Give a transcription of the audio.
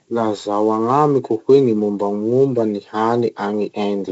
Lazao agnamiko hoe gny mombamomba gny hany agny Indy?